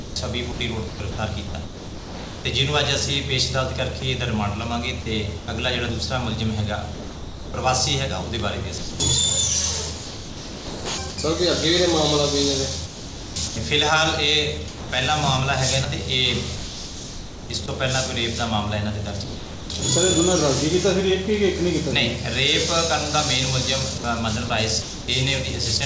120 ਫੁੱਟੀ road ਤੋਂ ਗ੍ਰਿਫਤਾਰ ਕੀਤਾ ਤੇ ਜਿਹਨੂੰ ਅੱਜ ਅਸੀਂ ਪੇਸ਼ ਅਦਾਲਤ ਕਰਕੇ ਇਹਦਾ ਰਿਮਾਂਡ ਲਵਾਂਗੇ ਤੇ ਅਗਲਾ ਜਿਹੜਾ ਦੂਸਰਾ ਮੁਲਜ਼ਮ ਹੈਗਾ ਉਹ ਪ੍ਰਵਾਸੀ ਹੈਗਾ ਉਹਦੇ ਬਾਰੇ ਵੀ ਅਸੀਂ ਪੁੱਛਾਂਗੇ ਸਰ ਵੀ ਅੱਗੇ ਵੀ ਇਹ ਮਾਮਲਾ ਵੀ ਨਹੀਂ ਫਿਲਹਾਲ ਇਹ ਪਹਿਲਾ ਮਾਮਲਾ ਹੈਗਾ ਤੇ ਇਹ ਇਸ ਤੋਂ ਪਹਿਲਾਂ ਕੋਈ ਰੇਪ ਦਾ ਮਾਮਲਾ ਇਹਨਾਂ ਦੇ ਦਰਜ ਸਰ ਇਹ ਦੋਨਾਂ ਰਲਦੀ ਕੀਤਾ ਫਿਰ ਇੱਕ ਹੀ ਇੱਕ ਨਹੀਂ ਕੀਤਾ ਨਹੀਂ ਰੇਪ ਕਰਨ ਦਾ ਮੇਨ ਮੁਲਜ਼ਮ ਮਦਨ ਰਾਏ ਸੀ ਇਹਨੇ ਉਹਦੀ ਅਸਿਸਟੈਂਟ